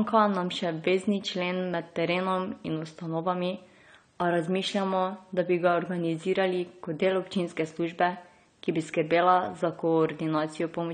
Manjka nam še vezni člen med terenom in ustanovami, a razmišljamo, da bi ga organizirali kot del občinske službe, ki bi skrbela za koordinacijo